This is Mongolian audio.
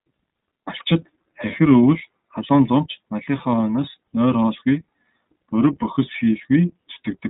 Малчид хахир өвөл, халуун зун ч малынхаа хойноос нойр, хоолгүй борви бохисхийлгүй зүтгэдэг.